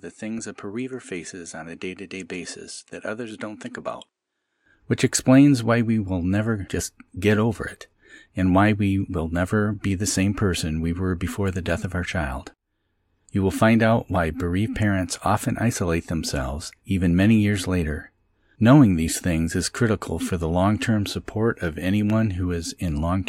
the things a parever faces on a day to day basis that others don't think about, which explains why we will never just get over it and why we will never be the same person we were before the death of our child. You will find out why bereaved parents often isolate themselves, even many years later, Knowing these things is critical for the long term support of anyone who is in long